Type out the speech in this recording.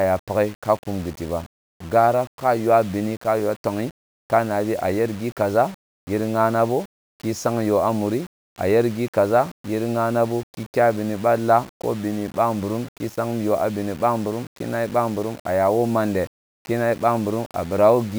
ya pakhe ka kum giti ba gara ka yua bini ka yua togli ka nabi a yer gi kaʒa yiri ghan bo ki sang yo a muri a yer gi kaʒa yiri ghana bo yini kya bini ba laa ko bini ba mburum ki sang to abuni ba mbrurum ke navi bamvurum a